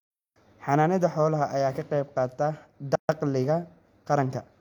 Xanaanada xoolaha ayaa ka qayb qaata dakhliga qaranka.